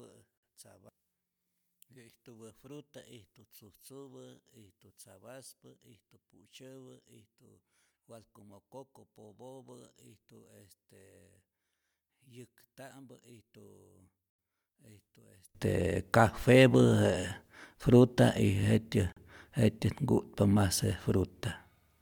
tzaba, yä' ijtupä fruta ijtu tzujtzupä, ijtu tzapaspä, ijtu pu'tzyäpä, ijtu igual como coco popopä', ijtu estee yäkta'mpä, ijtu ijtu estee cafepä je fruta y jet'tyät jet'tyät nku'tpa mas je fruta.